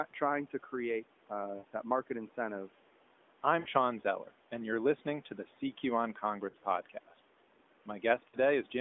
trying to create uh, that market incentive. I'm Shawn Zeller, and you're listening to the CQ on Congress podcast. My guest today is Jim